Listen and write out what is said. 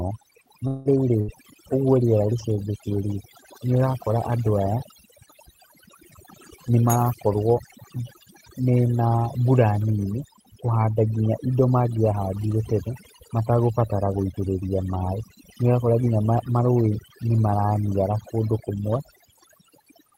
No rĩu-rĩ, ũguo rĩera rĩcenjetie-rĩ, nĩũrakora andũ aya nĩmarakorwo mena mbura nini kũhanda kinya indo mangĩahandire tene mategũbatara gũitĩrĩria maĩ. Nĩũrakora kinya marũĩ nĩmaraniara kũndũ kũmwe,